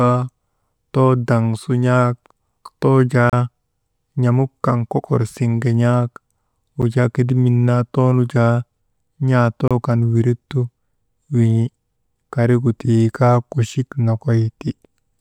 kaa too daŋsun n̰aak, too jaa n̰amuk kan kokor siŋge n̰aak wujaa kedemin naa toonu jaa n̰aa too kan wiret tu win̰i, karigu tii kaa kuchik nokoy ti.